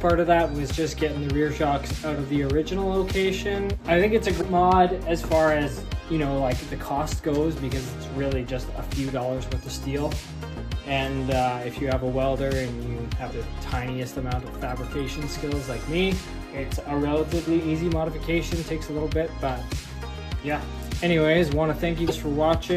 part of that was just getting the rear shocks out of the original location. I think it's a great mod as far as you know, like the cost goes because it's really just a few dollars worth of steel. And uh, if you have a welder and you have the tiniest amount of fabrication skills like me, it's a relatively easy modification, takes a little bit, but yeah. Anyways, want to thank you for watching.